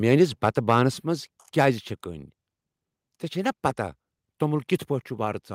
میٛٲنس بتہٕ بانس منٛز کیٛاز چھےٚ کٔنۍ؟ ژےٚ چھیٚے نا پتہ توٚمل کتھ پٲٹھۍ چُھ وارٕ